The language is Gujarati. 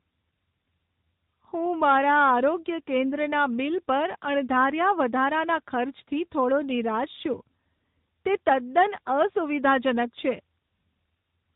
હું મારા આરોગ્ય કેન્દ્રના બિલ પર અણધાર્યા વધારાના ખર્ચથી થોડો નિરાશ છું, તે તદ્દન અસુવિધાજનક છે.